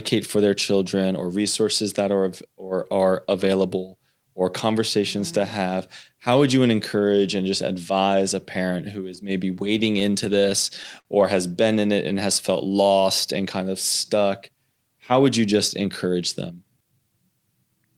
advocate for their children or resources that are or are available or conversations to mm-hmm. have, how would you encourage and just advise a parent who is maybe wading into this or has been in it and has felt lost and kind of stuck? How would you just encourage them?